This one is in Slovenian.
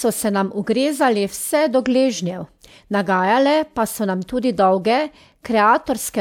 so se nam ugrezali vse do gležnjev, nagajale pa so nam tudi dolge kreatorske